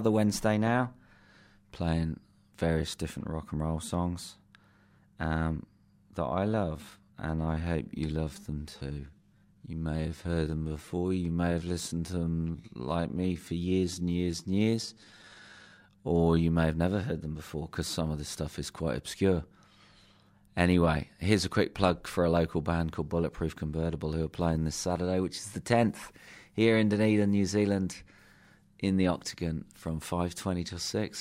other Wednesday now, playing various different rock and roll songs um, that I love, and I hope you love them too. You may have heard them before, you may have listened to them like me for years and years and years, or you may have never heard them before because some of this stuff is quite obscure. Anyway, here's a quick plug for a local band called Bulletproof Convertible who are playing this Saturday, which is the 10th here in Dunedin, New Zealand, in the Octagon from 5:20 till 6.